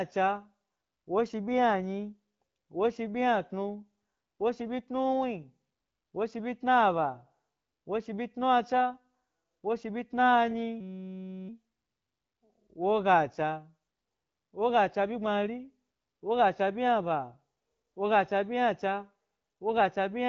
ynacha, woshi byiynaba, woshi byi gbmari, woshi byi ynaba, woshi byi ynacha, woshi byi ynanyi, woshi byi ynatnu, woshi byi tnuwni, woshi tnaba, woshi byi tnacha, woshi byi tnanyi, wo gacha, wogacha byi gbmari, wogacha byi ynaba, woga cha byi ynacha, woga byi